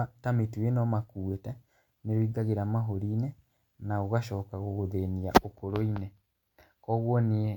ta mĩtu ĩno makũĩte , nĩ wĩingĩraga mahũri-inĩ, na ũgacoka gũgũthĩnia ũkũrũ-inĩ, kugwo niĩ